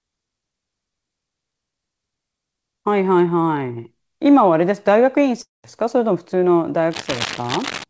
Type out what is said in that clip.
いはいはい。今はあれです。大学院生すかそれとも普通の大学生ですか